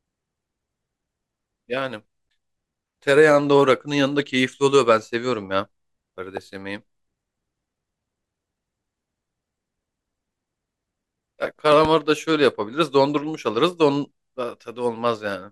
Yani tereyağında o rakının yanında keyifli oluyor. Ben seviyorum ya karides yemeği. Ya karamarı da şöyle yapabiliriz. Dondurulmuş alırız. Don da tadı olmaz yani.